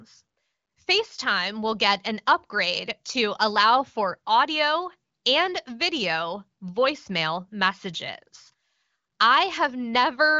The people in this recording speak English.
FaceTime will get an upgrade to allow for audio and video voicemail messages. I have never